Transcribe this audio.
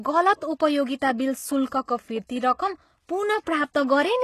गलत उपयोगिता बिल शुल्कको फिर्ती रकम पुनः प्राप्त गरेँ